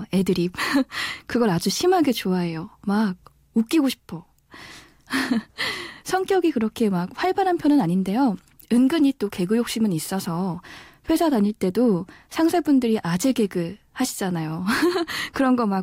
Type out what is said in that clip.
애드립. 그걸 아주 심하게 좋아해요. 막 웃기고 싶어. 성격이 그렇게 막 활발한 편은 아닌데요. 은근히 또 개그 욕심은 있어서 회사 다닐 때도 상사분들이 아재 개그 하시잖아요. 그런 거 막